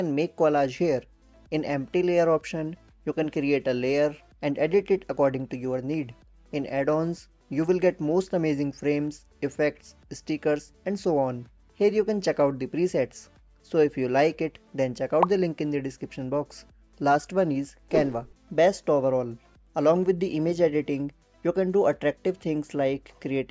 can make collage here in empty layer option, you can create a layer and edit it according to your need. In add-ons, you will get most amazing frames, effects, stickers and so on. Here you can check out the presets. So if you like it, then check out the link in the description box. Last one is Canva, best overall. Along with the image editing, you can do attractive things like creating